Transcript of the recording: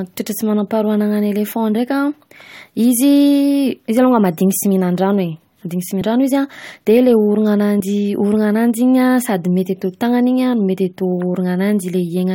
Toetra tsy manampaharoa ananan’ny elephant ndreka an, izyyy izy alongan madigny sy mihinan-drano e, madigny sy mihinan-drano izy an, de ilay orona ananjy orona ananjy an, sady mety atao tanana an ,mety atao orona ananjy ilay hiainany